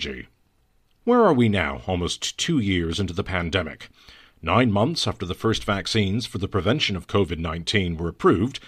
Where are we now, almost two years into the pandemic? Nine months after the first vaccines for the prevention of COVID 19 were approved,